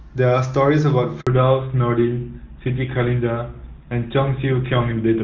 there are stories about Firdaus Nordin Siti Khalijah and Cheong Siew Keong in the